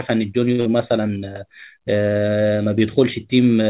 ان الجونيور مثلا آه، آه، ما بيدخلش التيم آه،